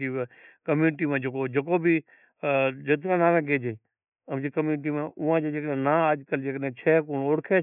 کمیونٹی ماں جکو بھی اوئاں جا جیکا ناں آجکل کوئی اوڑکھے